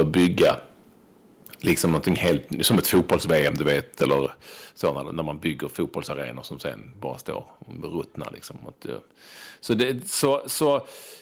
bygga liksom någonting helt, som ett fotbolls-VM du vet, eller så när, man bygger fotbollsarenor som sen bara står och ruttnar liksom. Eh, så, det, så, så